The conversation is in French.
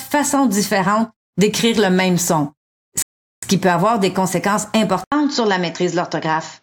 façons différentes d'écrire le même son ce qui peut avoir des conséquences importantes sur la maîtrise de l'orthographe.